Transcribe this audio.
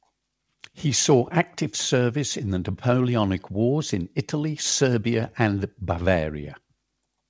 He saw active service in the Napoleonic Wars in Italy, Serbia and Bavaria.